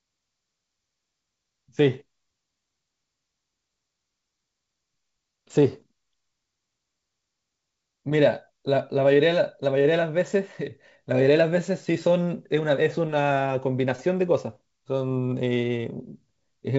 sí, sí. Mira, la, la mayoría, de la, la mayoría de las veces, la mayoría de las veces sí son, es una, es una combinación de cosas. Son, eh, es